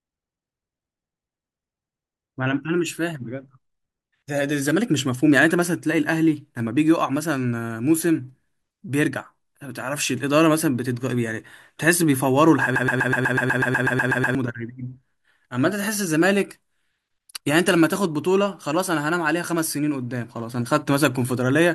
ما انا أنا مش فاهم بجد ده ده الزمالك مش مفهوم يعني انت مثلا تلاقي الاهلي لما بيجي يقع مثلا موسم بيرجع ما تعرفش الاداره مثلا بتتج... يعني تحس بيفوروا الحب مدربين اما انت تحس الزمالك يعني انت لما تاخد بطوله خلاص انا هنام عليها خمس سنين قدام خلاص انا خدت مثلا كونفدراليه